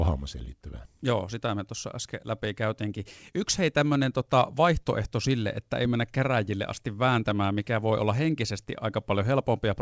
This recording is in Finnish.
kohaamiseen liittyvää. Joo, sitä me tuossa äsken läpi käytiinkin. Yksi hei tämmöinen tota, vaihtoehto sille, että ei mennä käräjille asti vääntämään, mikä voi olla henkisesti aika paljon helpompi ja